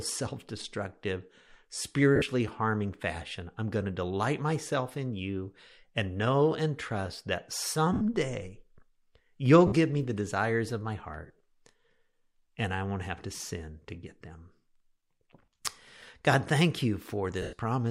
self destructive, spiritually harming fashion. I'm going to delight myself in you and know and trust that someday you'll give me the desires of my heart and I won't have to sin to get them. God, thank you for this promise